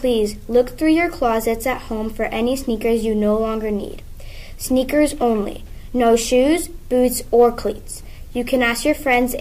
please look through your closets at home for any sneakers you no longer need. Sneakers only. No shoes, boots, or cleats. You can ask your friends